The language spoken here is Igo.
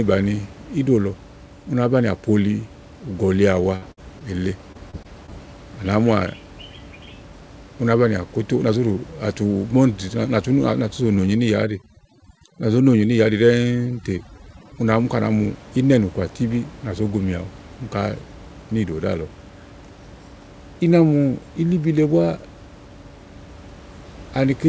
bàni íɖò lɔ ú nàá banìià poli ùgɔ̀liàwa lèe. à nàá muà ú nàá banìià kótóó únà zó ɖuɖu atu ígbɔ ɖùɖù ètè ú nà tú zòo nì nyo níìyà áɖì, ú nà zó nonyòo níìyà áɖi ɖɛ́ŋúú èlè ú nàá úni ká nàá mu ínɛ̀nù kɔà tíbí ú nà zó gomì awu úni ká níìɖò ɖíàlɔ i na mù ìlìbi le búá anikɛ́